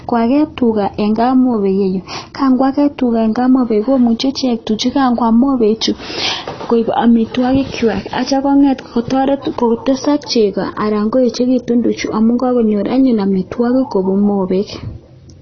aketyo kongopiangya tuga komuch kotesakik chego akoechikitu tuga.